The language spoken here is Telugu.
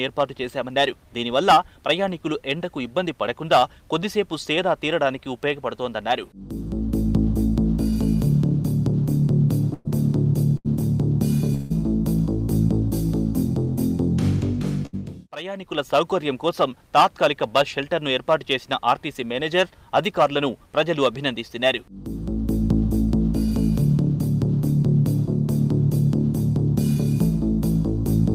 ఏర్పాటు చేశామన్నారు దీనివల్ల ప్రయాణికులు ఎండకు ఇబ్బంది పడకుండా కొద్దిసేపు సేదా తీరడానికి ఉపయోగపడుతోందన్నారు ప్రయాణికుల సౌకర్యం కోసం తాత్కాలిక బస్ షెల్టర్ను ఏర్పాటు చేసిన ఆర్టీసీ మేనేజర్ అధికారులను ప్రజలు అభినందిస్తున్నారు